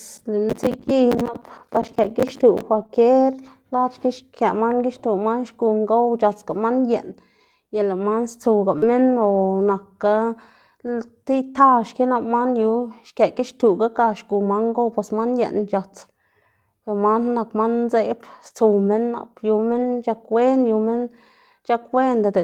lëꞌ mtsigi nap ba xkëꞌ gixtu kwalkier lad xki xkëꞌ man gixtuꞌ lëꞌ man xgu ngow c̲h̲atsga man yeꞌn y lëꞌ man stsuwga minn o nakga ti ita xki nap lëꞌ man yu xkëꞌ gixtuꞌ ga, ga xgu man ngow pues man yeꞌn c̲h̲ats, lëꞌ man knu nak man ndzeꞌb stsuw minn nap yu minn c̲h̲akwen yu minn c̲h̲akwenda